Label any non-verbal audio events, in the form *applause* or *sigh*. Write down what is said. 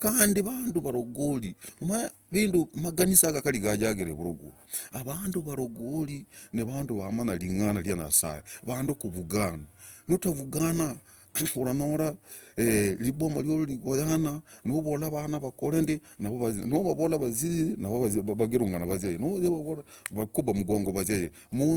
nakande avandu varogori ma umanye amaganisa gajagira evorogiri. avandu varogori na vandu vamanya iringana ryanyasaye. vandu kuvugana. Nutavugana uranyora iriboma ririo rigoyana novola avana vakorende. nuvavola vav *hesitation* iye navo vagirungana vazia y *hesitation* nuvavola nd *hesitation* vakuba umugongo vazia eye.